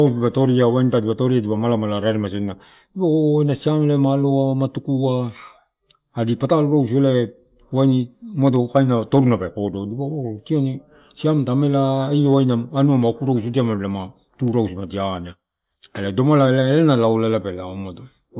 rausu dipa toria wain tadipa, toria dipa malamala raresodina eh ena siamela eh ma aloa ma tukua, adipatalo rausu ela waini umado kaina toruna pe podo. Tioni siamela ta amela io waina anua ma-oku rausudiama madilama tu rausu madi ana ela domalae ena laula pe lao umado